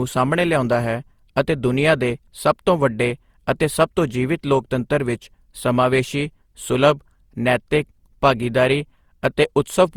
ਸਾਹਮਣੇ ਲਿਆਉਂਣਾ ਹੈ ਅਤੇ ਦੁਨੀਆ ਦੇ ਸਭ ਤੋਂ ਵੱਡੇ ਅਤੇ ਸਭ ਤੋਂ ਜੀਵਿੰਤ ਲੋਕਤੰਤਰ ਵਿੱਚ ਸਮਾਵੇਸ਼ੀ, ਸੁਲਭ, ਨੈਤਿਕ, ਭਾਗੀਦਾਰੀ ਅਤੇ ਉਤਸਵਪੂਰਣ